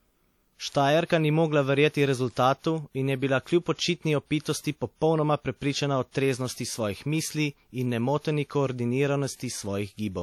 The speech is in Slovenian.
Štajerka ni mogla verjeti rezultatu in je bila kljub očitni opitosti popolnoma prepričana o treznosti svojih misli in nemoteni koordiniranosti svojih gibov.